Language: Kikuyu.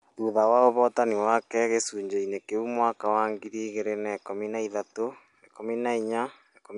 thutha wa ũhootani wake gĩcunjĩ-inĩ kĩu mwaka wa ngiri igĩrĩ na ikũmi nĩ ithatũ, ikũmi na inya, ikũmi